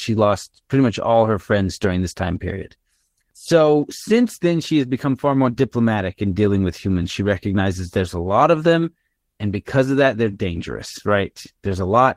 she lost pretty much all her friends during this time period. So since then, she has become far more diplomatic in dealing with humans. She recognizes there's a lot of them, and because of that, they're dangerous, right? There's a lot,